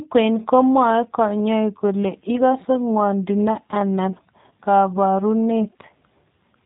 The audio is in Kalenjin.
kween komwaae kanyoik kole ikase ngwoninda ana ko kabarunet